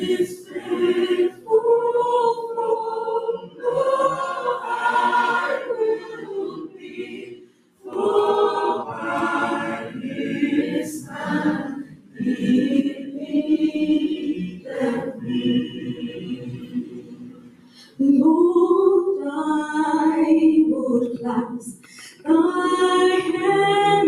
would, I would clasp thy